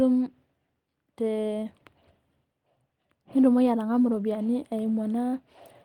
te, nitumoki atang'amu iropiyiani eimu ena